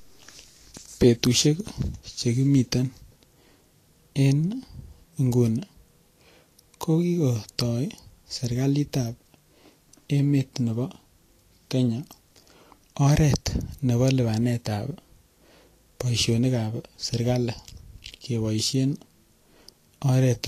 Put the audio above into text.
Betushek chekimiten eng' nguni kokikotoi serikalitab emet nebo Kenya oret nebo lipanetab boishonik ab serikali keboishen oret